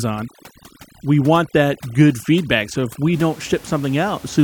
Amazon, we want that good feedback. So if we don't ship something out soon